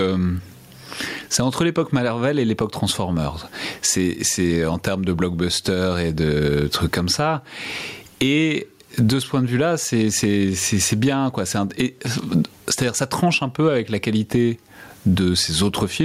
c'est entre l'époque Marvel et l'époque Transformers. C'est en termes de blockbuster et de trucs comme ça. Et de ce point de vue-là, c'est bien, quoi c'est-à-dire ça tranche un peu avec la qualité de ces autres films,